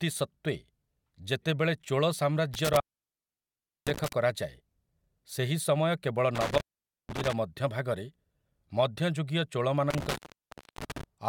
ସତ୍ତ୍ୱେ, ଯେତେବେଳେ ଚୋଳ ସାମ୍ରାଜ୍ୟର କରାଯାଏ, ସେହି ସମୟ କେବଳ ମଧ୍ୟଭାଗରେ ମଧ୍ୟଯୁଗୀୟ ଚୋଳମାନଙ୍କ